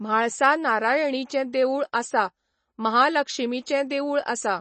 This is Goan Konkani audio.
म्हाळसा नारायणीचें देवूळ आसा, महालक्षीमीचें देवूळ आसा,